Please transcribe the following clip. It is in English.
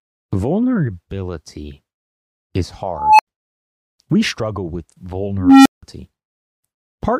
Vulnerability is hard. We struggle with vulnerability,